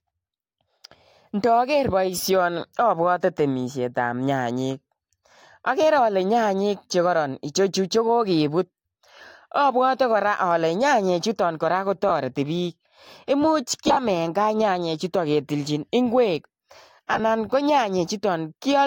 Ndoker boishoni obwote temishetab nyanyik, okere olee nyanyik chekoron ichechu chokokebut, obwote kora olee nyanyichuton kora kotoreti biik, imuuch kiam en kaa nyanyichuton ketilchin ing'wek anan konyanyichuton kioldo